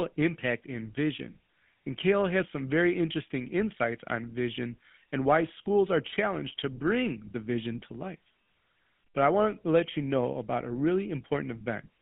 impact and vision, and Cale has some very interesting insights on vision and why schools are challenged to bring the vision to life. But I want to let you know about a really important event.